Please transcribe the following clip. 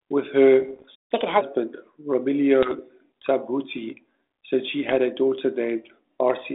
With her second husband, Romilio Tambutti, she had a daughter named Marcia.